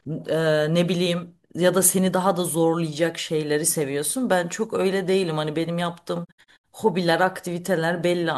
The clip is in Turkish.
e, ne bileyim ya da seni daha da zorlayacak şeyleri seviyorsun. Ben çok öyle değilim. Hani benim yaptığım hobiler, aktiviteler belli